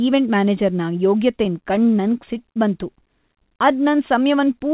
event ಮ್ಯಾನೇಜರ್ನ ಯೋಗ್ಯತೆನ್ ಕಂಡ್ ನಂಗ್ ಸಿಟ್ ಬಂತು, ಅದ್ ನನ್ ಸಮ್ಯವನ್